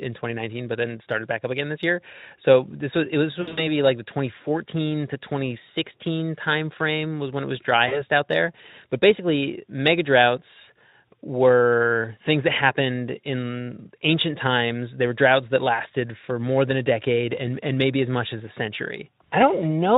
in 2019, but then started back up again this year. So this was it was, was maybe like the 2014 to 2016 time frame was when it was driest out there. But basically, mega droughts were things that happened in ancient times. They were droughts that lasted for more than a decade and, and maybe as much as a century. I don't know